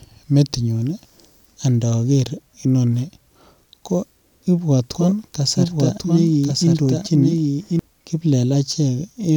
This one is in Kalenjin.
metinyun andoger inoni ko ibwotwon kasarta nekindojin kiplelachek